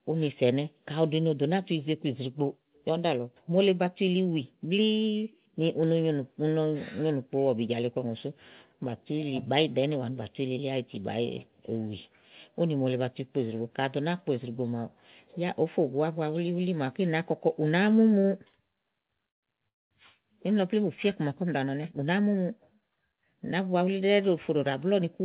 úni fè ɛnɛ̀. kayi ù ɖi ni ò ɖò nàáa tu yize iku ìzigbo yá úni ɖálɔ̀ɔ mòole ba tu yili wì blìì ni u no nyo ìnùkpo ɔ̀bìjà lèe kɔ ùŋò sú bà tú yi, bàá yi bàá ínìwà bà tú yilili àyiti bàá yi èwì úni mòole ba tu ìzrigbo úni ka àá ɖo nàa kpo ìzrigbo màawu yá òó fò gu ábu wúlíwúlí màaké nàáa kɔkɔ ù nàáá múmu. émi lɔ plémú bù fía iku màaké ɔmi ɖàa nɔ ɛnɛ́, ù nàáá múmu nàá bua wúlí wúlí fò ɖòɖò àblɔ̀ɔ nì iku